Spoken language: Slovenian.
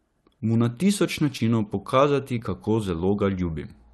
Mu na tisoč načinov pokazati, kako zelo ga ljubim.